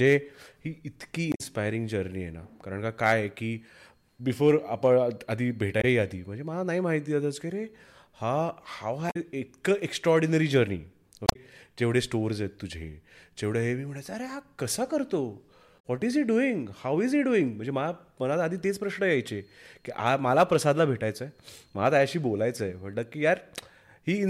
ही इतकी inspiring journey आहे ना कारण का काय आहे की बिफोर आपण आधी भेटायच्याही आधी म्हणजे मला नाही माहिती आताच की रे हा हाऊ म्हणजे इतकं एक्स्ट्रॉर्डिनरी जर्नी जेवढे स्टोअर्स आहेत तुझे जेवढे हे मी म्हणायचं अरे हा कसा करतो what is he doing how is he doing म्हणजे मला मनात आधी तेच प्रश्न यायचे की आ मला प्रसादला भेटायचं आहे मला त्याशी बोलायचं आहे म्हटलं की यार ही